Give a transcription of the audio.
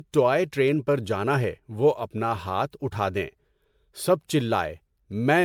Toy train پر جانا ہے وہ اپنا ہاتھ اٹھا دیں۔ سب چلائے، میں،